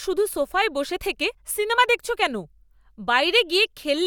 শুধু সোফায় বসে থেকে সিনেমা দেখছো কেন? বাইরে গিয়ে খেললেও